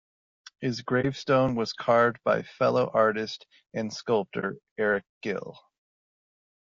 His gravestone was carved by fellow artist and sculptor Eric Gill.